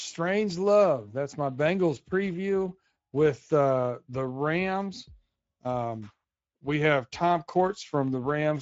Strange Love. That's my Bengals preview with uh, the Rams. Um, we have Tom Courts from the Rams